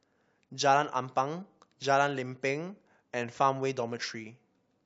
Jalan Ampang Jalan Lempeng and Farmway Dormitory